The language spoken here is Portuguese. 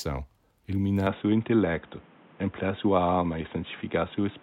iluminar seu intelecto, ampliar sua alma e santificar seu